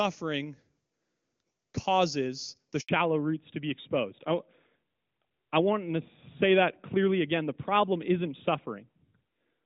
suffering causes the shallow roots to be exposed. I, I want to say that clearly again. The problem isn't suffering.